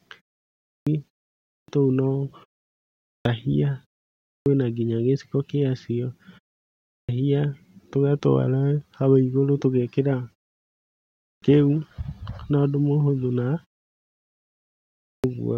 tũu no gũtahia, twĩ na nginya gĩciko gĩacio, tũgatahia tũgatwara hau igũrũ, tũgekĩra kĩu na ũndũ mũhũthũ na oũguo